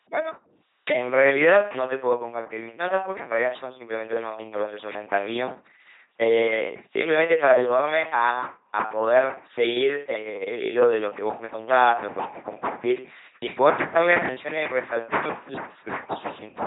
Bueno, en realidad no te puedo compartir mis notas porque en realidad son simplemente uno- un proceso mental mío. Eh, simplemente para ayudarme a, a poder seguir eh, el hilo de lo que vos me contás, de lo que vos me compartís y poder prestarle atención y resaltar los- las, las cosas